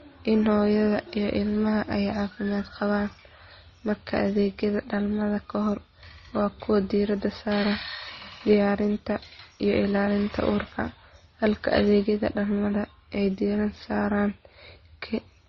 in hooyada iyo ilmaha ay caafimaad qabaan markaa adeegyada dhalmada ka hor waa kuwo diiradda saara diyaarinta iyo ilaalinta uurka halka adeegyada dhalmada ay diiradda saaraan